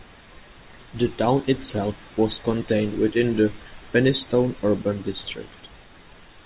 The town itself was contained within the "Penistone Urban District".